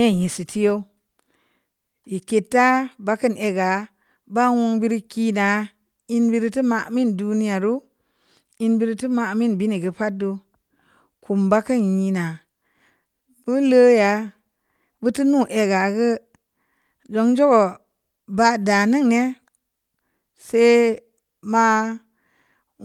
neh nyiseu ta youw, ii ked taa, ba keun ega, baa wong beu dii kiinaa, in beuri teu mamin duniya ruu, in beuri teu mamin bini geu pat duu, kum ba keun nyinaa, beu leuyaa, beu teu nuu egaa geu, zong jogo, baah daningne, sai ma